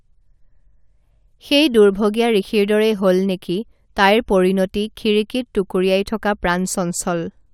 সেই দুৰ্ভগীয়া ঋষিৰ দৰেই হল নেকি তাইৰ পৰিণতি খিৰিকীত টুকুৰিয়াই থকা প্ৰাণচঞ্চল